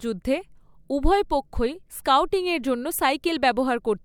যুদ্ধে, উভয় পক্ষই স্কাউটিংয়ের জন্য সাইকেল ব্যবহার করত।